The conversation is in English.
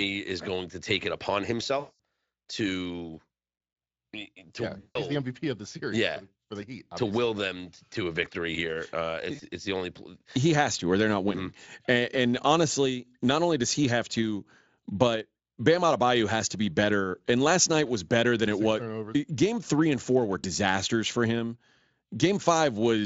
is going to take it upon himself to to yeah, he's the MVP of the series. Yeah. For, the Heat, obviously. to will them to a victory here, uh, it's, it's the only pl- he has to, or they're not winning. Mm-hmm. And, and honestly, not only does he have to, but Bam Adebayo has to be better. And last night was better than it was. Turnovers. Game three and four were disasters for him. Game five